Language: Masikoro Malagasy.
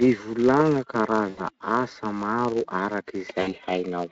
Mivolagna karaza asa maro araky zay hainao.